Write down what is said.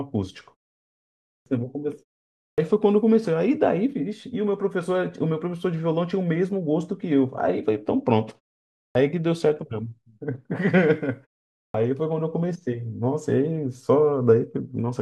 acústico. assim, vou começar. Aí foi quando eu comecei. Aí daí, vixe, e o meu professor, o meu professor de violão tinha o mesmo gosto que eu. Aí foi, então pronto. Aí que deu certo mesmo. Aí foi quando eu comecei. Nossa, aí só daí, nossa,